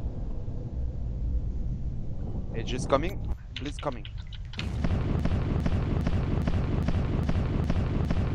Edge is coming. Blitz coming.